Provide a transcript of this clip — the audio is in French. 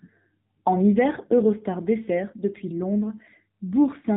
En hiver, Eurostar dessert, depuis Londres, Bourg-Saint-Maurice,